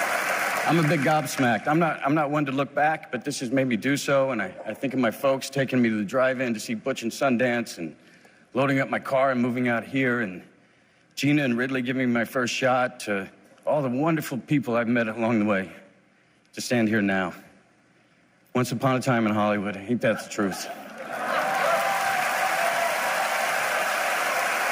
I'm a big gobsmacked. I'm not, I'm not one to look back, but this has made me do so. And I, I think of my folks taking me to the drive in to see Butch and Sundance and loading up my car and moving out here, and Geena and Ridley giving me my first shot, to all the wonderful people I've met along the way to stand here now. Once upon a time in Hollywood, ain't that the truth?